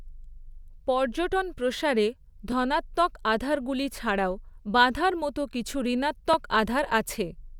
পর্যটন প্রসারে ধনাত্মক আধারগুলি ছাড়াও বাঁধার মত কিছু ঋনাত্মক আধার আছে।